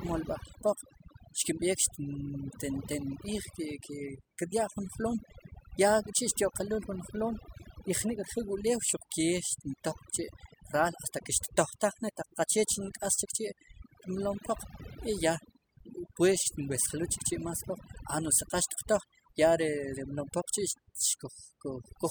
pmolb'al poq xkimb'eek xtin b'iij keryaa jun jloom yaak'chi' xtyo'qeluul wun jloom i jnik'rjil wu ulew xuq kee xtintoj k'chi' raal hasta ke xtojtaj ne'hasta ke qachee nk'es chikchi' pmlom poq i ya pued xtin wesjeluul chikchi' más poq a no'j si qal xtiq toj ya ri mlompoq chi' xkuj, xkuj xkuj